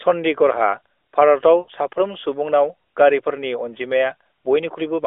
चन्डीगढ़हा भारताव साफ्रोम सुबुंनाव गारिफोरनि अनजिमाया बयनिख्रुयबो